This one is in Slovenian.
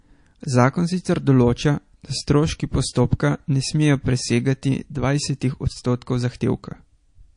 Zakon sicer določa, da stroški postopka ne smejo presegati dvajsetih odstotkov zahtevka.